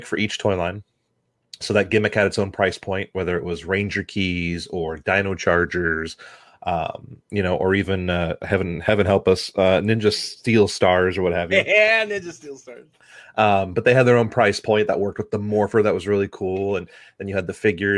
for each toy line, so that gimmick had its own price point, whether it was Ranger keys or Dino Chargers um, you know, or even uh, heaven heaven help us, uh, Ninja Steel Stars or what have you. Yeah, Ninja Steel Stars. Um, but they had their own price point that worked with the Morpher that was really cool, and then you had the figures,